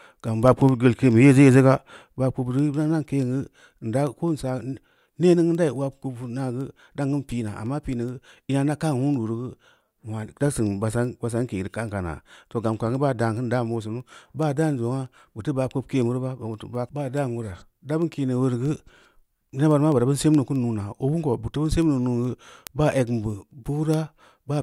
gam ba’ kpob yeb geul ke’n beu yee zee yee zee ga, ba kpob bu iran keun ke’n geu, ndara, koon saa, nee mingn geu n daā oona geu, dan kin pī’na amma pī’n neu geu ina new kaan wundu reu geu da sin basa n ke’reu ka’n kama, to gam ka’n geu baa dam kin dambu oo sinu, baa dan zongn bu teu ba’ kpob ke’n bureu ba, baa dan weura, daa bin ke’n neu uleureu, neba reu ma buteu bin simnuu kīn nuunaa, obin ko buteu bin sinnuu nuun neu baa egn bu buura baa